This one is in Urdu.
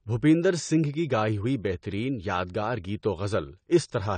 بھوپندر سِنگھ کی گائی ہوئی بہترین یادگار گیت و غزل اِس طرح